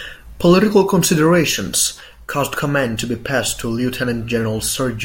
Political considerations caused command to be passed to Lieutenant-General Sir